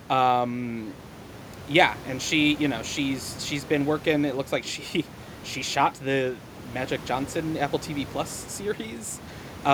Um, yeah, and she, you know, she's she's been working. It looks like she she shot the Magic Johnson Apple TV Plus series,